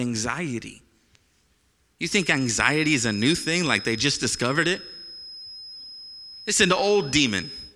anxiety. You think anxiety is a new thing, like they just discovered it? It's an old demon.